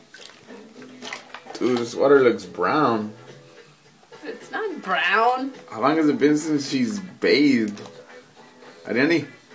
Dude, this water looks brown. It's not brown. How long has it been since she's bathed? Arianni,